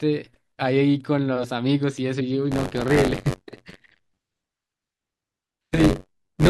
ahí con los amigos y eso, y yo, uy, no, qué horrible. Sí, no,